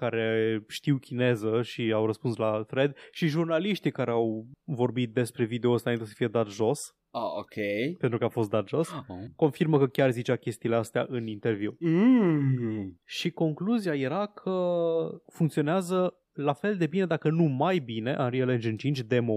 care știu chineză și au răspuns la thread și jurnaliștii care au vorbit despre video ăsta înainte să fie dat jos. Ah, ok. Pentru că a fost dat jos. Uh-huh. Confirmă că chiar zicea chestiile astea în interviu. Mm. Și concluzia era că funcționează la fel de bine, dacă nu mai bine, Unreal Engine 5, demo-ul